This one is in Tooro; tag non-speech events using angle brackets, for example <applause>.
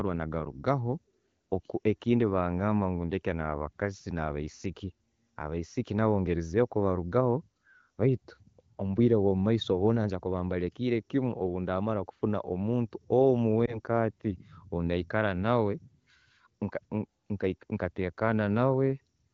nagarugaho. Ekindi bangamba ngu ndeke abakazi na baisiiki. Abaisiiki nabwo ngerezeho kubarugaho baitu omubwire obwomumaiso boona, nyakuba mbalekeirekimu obundinamara okufuna omuntu omu wenka atti owenaikara nawe <hesitation> nkatekana naawe,